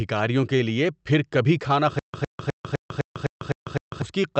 بھکاریوں کے لیے پھر کبھی کھانا خریدنے اس کی